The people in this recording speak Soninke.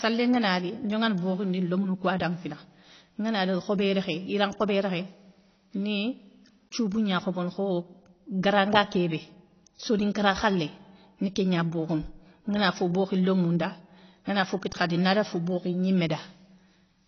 ngana ri, ndioŋa bokhindini lomounou kou ya da ŋa fina. Ngana daga khobérékhé, yiran nkhobé rékhé, ni thioubou gna khobono kho garan nga kébé, soninkara khalé, ni kégna bokhounou, ngana fo boukhou lomou nda, ngana fo kita khadi na daga fobkhi gnimé da.